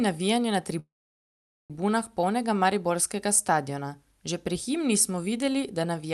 navijanje na tribunah polnega mariborskega stadiona: 'Že pri himni smo videli, da